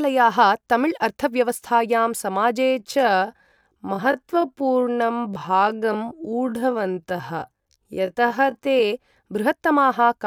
देवालयाः तमिल अर्थव्यवस्थायां, समाजे च महत्त्वपूर्णं भागं ऊढवन्तः यतः ते बृहत्तमाः